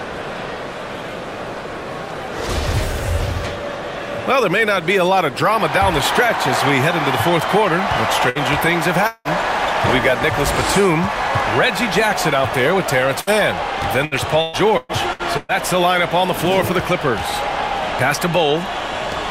Well, there may not be a lot of drama down the stretch as we head into the fourth quarter, but stranger things have happened. We've got Nicholas Batum, Reggie Jackson out there with Terrence Mann. Then there's Paul George. So that's the lineup on the floor for the Clippers. Past a Bol.